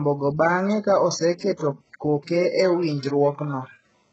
go bang`e ka oseketo koke e winjruokno.